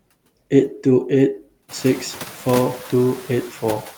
eight two eight six four two eight four